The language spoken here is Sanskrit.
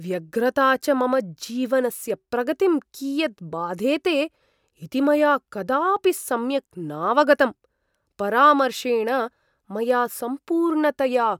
व्यग्रता च मम जीवनस्य प्रगतिं कियत् बाधेते इति मया कदापि सम्यक् नावगतम्। परामर्शेण मया सम्पूर्णतया